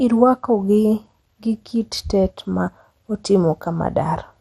irwakogi gi kit tet ma otimo kamadar.